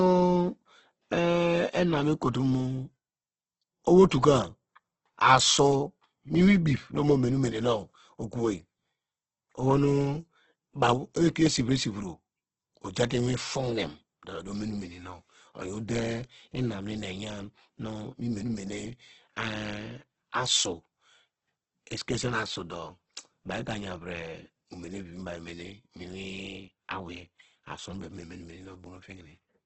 eh emam no mekotomo owotoka asu mo iwi ibive nu momene ominwno ohono baw ojute iwin tohinem oyi odo mene omene no iyow ode lnum no eni eyan mu asu esikesenu asu do baw egayan inuvivi nu baw memene inu vivi aweiye asu no baw eva me mene omene no obuno fihine.